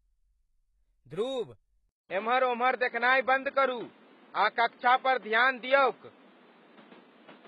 ध्रुव, एम्हर उम्हर देखनाय बन्द करू आ कक्षा पर ध्यान दियौक!